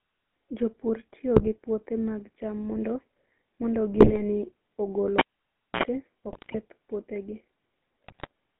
Jopur tiyo gi puothe mag cham mondo gine ni ogolo kute ok keth puothegi.